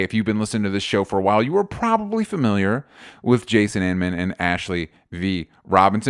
If you've been listening to this show for a while, you are probably familiar with Jason Inman and Ashley V. Robinson.